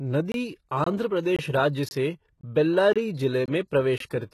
नदी आंध्र प्रदेश राज्य से बेल्लारी जिले में प्रवेश करती